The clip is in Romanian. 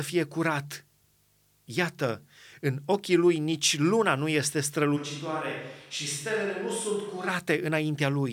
fie curat? Iată, în ochii lui nici luna nu este strălucitoare și stelele nu sunt curate înaintea lui.